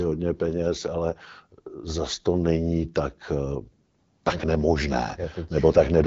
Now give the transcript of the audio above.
hodně peněz, ale zas to není tak eh, tak nemožné, nebo tak